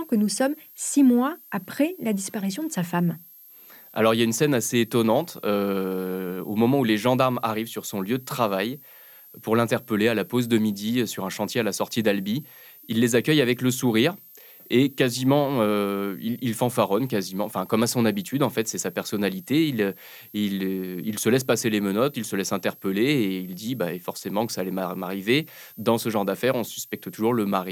que nous sommes six mois après la disparition de sa femme Alors il y a une scène assez étonnante. Euh, au moment où les gendarmes arrivent sur son lieu de travail, pour l'interpeller à la pause de midi sur un chantier à la sortie d'Albi. Il les accueille avec le sourire, et quasiment, euh, il, fanfaronne quasiment, enfin comme à son habitude en fait, c'est sa personnalité. Il, il, se laisse passer les menottes, il se laisse interpeller et il dit, bah, forcément que ça allait m'arriver. Dans ce genre d'affaires, on suspecte toujours le mari,